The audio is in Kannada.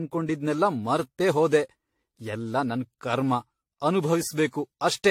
ಅನ್ಕೊಂಡಿದ್ನೆಲ್ಲ ಮರ್ತೇಹೋದೆ, ಎಲ್ಲ ನನ್ನ್ ಕರ್ಮ! ಅನುಭವ್ಸ್ಬೇಕು ಅಷ್ಟೇ!